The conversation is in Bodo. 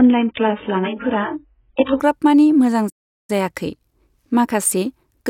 अनलाइन क्लास लानायफोरा एथ'ग्राब मानि मोजां जायाखै। माखासे